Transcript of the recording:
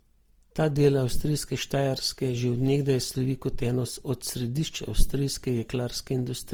Ta del avstrijske Štajerske že od nekdaj slovi kot eno od središč avstrijske jeklarske industrije.